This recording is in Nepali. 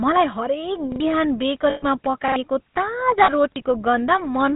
मलाई हरेक बिहान बेकरीमा पकाइएको ताजा रोटीको गन्ध मन